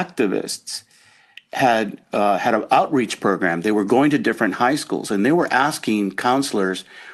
activists had uh, had an outreach program they were going to different high schools and they were asking counselors